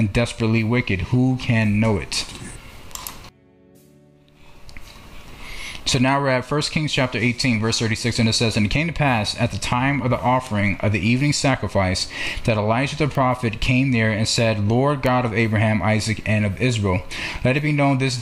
and desperately wicked. Who can know it? So now we're at 1 Kings chapter 18, verse 36, and it says, And it came to pass at the time of the offering of the evening sacrifice that Elijah the prophet came near and said, Lord God of Abraham, Isaac, and of Israel, let it be known this